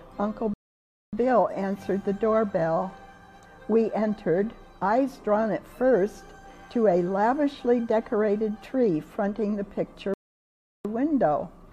Uncle Bill answered the doorbell. We entered, eyes drawn at first to a lavishly decorated tree fronting the picture window.